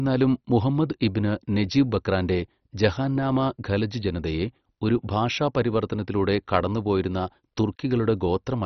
എന്നിരുന്നാലും, മുഹമ്മദ് ഇബ്ന് നജീബ് ബക്രാന്റെ ജഹാൻനാമാ ഖലജ് ജനതയെ ഒരു ഭാഷാപരിവർത്തനത്തിലൂടെ കടന്നുപോയിരുന്ന തുർക്കികളുടെ ഗോത്രമായി